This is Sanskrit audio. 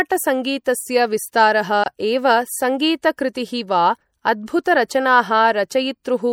कर्णाटसङ्गीतस्य विस्तारः एव सङ्गीतकृतीः वा अद्भुतरचनाः रचयितॄः